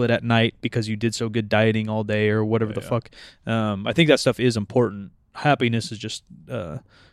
at night because you did so good dieting all day or whatever yeah, the yeah. fuck um, i think that stuff is important happiness is just uh,